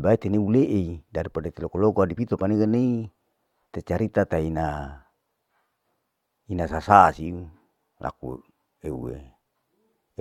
bae tene huleei dari pada iloko loko te adi pito pane henei, sei carita taina ina rasa siu, laku teue